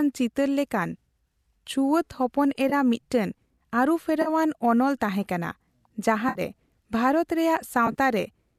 ᱪᱤᱛᱟᱹᱨ ᱞᱮᱠᱟᱱ, ᱪᱷᱩᱣᱟᱹᱛ ᱦᱚᱯᱚᱱᱮᱨᱟ ᱢᱤᱫᱴᱟᱝ ᱟᱹᱨᱩᱯᱷᱮᱨᱟᱣᱟᱱ ᱚᱱᱚᱞ ᱛᱟᱦᱮᱸ ᱠᱟᱱᱟ ᱡᱟᱦᱟᱸᱨᱮ ᱵᱷᱟᱨᱚᱛ ᱨᱮᱭᱟᱜ ᱥᱟᱣᱛᱟ ᱨᱮ